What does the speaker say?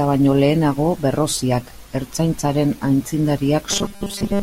baino lehenago Berroziak Ertzaintzaren aitzindariak sortu ziren.